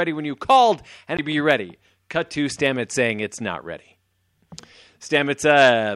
ready when you called, and to be ready." Cut to Stamets saying it's not ready. Stamets uh,